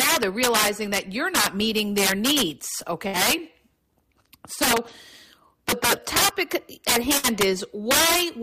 now they're realizing that you're not meeting their needs, okay? So, but the topic at hand is why